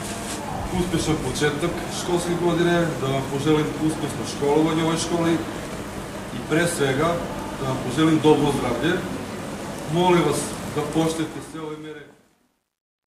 uspešan početak školske godine, da vam poželim uspešno školovanje u ovoj školi, i pre svega da vam poželim dobro zdravlje. Molim vas da poštete sve ove mere